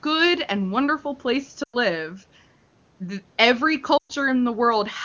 good and wonderful place to live th- every culture in the world